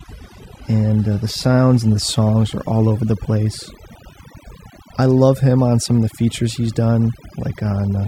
and uh, the sounds and the songs are all over the place. I love him on some of the features he's done, like on uh,